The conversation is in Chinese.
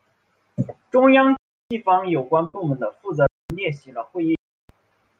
中央地方有关部门的负责列席了会议